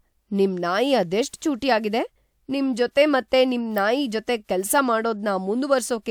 ನಿಮ್‌ ನಾಯಿ ಅದೆಷ್ಟ್‌ ಚೂಟಿಯಾಗಿದೆ! ನಿಮ್ಜೊತೆ ಮತ್ತೆ ನಿಮ್‌ ನಾಯಿ ಜೊತೆಗ್ ಕೆಲ್ಸ ಮಾಡೋದ್ನ ಮುಂದುವರ್ಸೋಕೆ